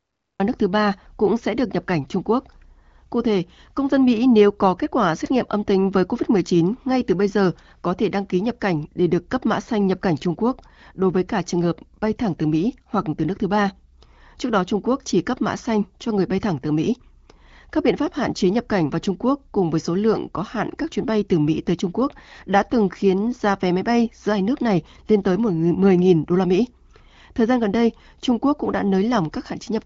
cảnh nước thứ ba cũng sẽ được nhập cảnh Trung Quốc. Cụ thể, công dân Mỹ nếu có kết quả xét nghiệm âm tính với COVID-19 ngay từ bây giờ có thể đăng ký nhập cảnh để được cấp mã xanh nhập cảnh Trung Quốc đối với cả trường hợp bay thẳng từ Mỹ hoặc từ nước thứ ba. Trước đó Trung Quốc chỉ cấp mã xanh cho người bay thẳng từ Mỹ. Các biện pháp hạn chế nhập cảnh vào Trung Quốc cùng với số lượng có hạn các chuyến bay từ Mỹ tới Trung Quốc đã từng khiến giá vé máy bay giữa hai nước này lên tới 10.000 đô la Mỹ. Thời gian gần đây, Trung Quốc cũng đã nới lỏng các hạn chế nhập